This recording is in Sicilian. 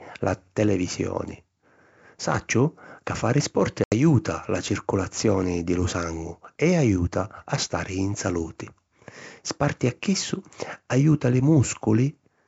la televisioni. Sacciu ca fari sport ajuta la circulazioni di lu sangu e ajuta a stari in saluti. Sparti a chissu, ajuta li mùsculi